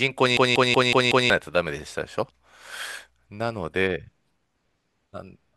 銀行にないとダメでしたでしょなので、なん